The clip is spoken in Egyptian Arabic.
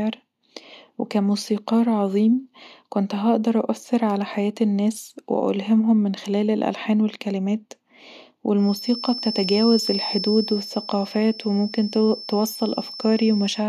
وكموسيقار عظيم كنت هقد أؤثر علي حياة الناس وألهمهم من خلال الألحان والكلمات والموسيقي بتتجاوز الحدود والثقافات وممكن توصل افكاري ومشاعري